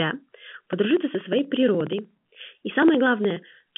подружиться со своей природой и, самое главное,